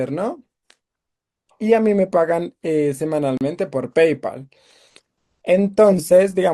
¿no? Y a mí me pagan eh, semanalmente por PayPal. Entonces, digamos